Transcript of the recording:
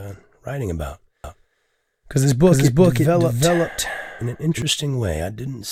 uh, writing about. Because this book, it developed in an interesting way. I didn't